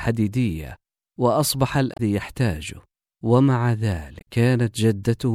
الحديديه واصبح الاب الذي يحتاجه ومع ذلك كانت جدته